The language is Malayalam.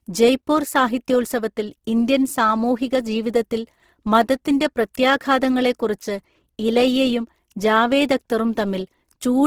ജയ്പൂർ സാഹിത്യോത്സവത്തിൽ ഇന്ത്യൻ സാമൂഹിക ജീവിതത്തിൽ മതത്തിന്റെ പ്രത്യാഘാതങ്ങളെക്കുറിച്ച് ഇലയ്യയും ജാവേദ് അക്തറും തമ്മിൽ